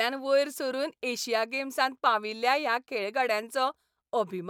वयर सरून एशिया गेम्सांत पाविल्ल्या ह्या खेळगड्यांचो अभिमान